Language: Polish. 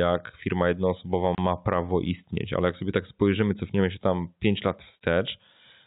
jak firma jednoosobowa ma prawo istnieć, ale jak sobie tak spojrzymy, cofniemy się tam 5 lat wstecz,